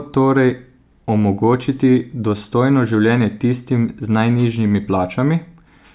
torej omogočiti dostojno življenje tistim z najnižjimi plačami?